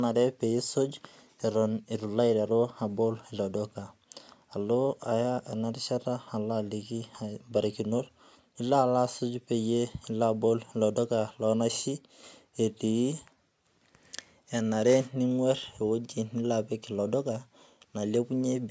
nisuj eton eitu ilo aiteru abol ilo duka, alo aya ena rishata alo aliki mbarikinot nilo alo asuj pee ilo abol ilo duka loonaishi, enare ning'oru eweji nilo apik ilo duka nailepunyie